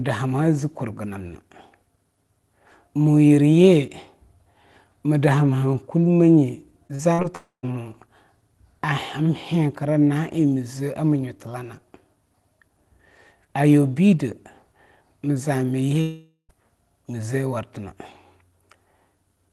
mdaha maz kurganam na, mo yirye mdaha mahan kulme nye zaluttamo amhenthir na'a eing mze ar mnyutlana ayuibide mzamyi mze wartna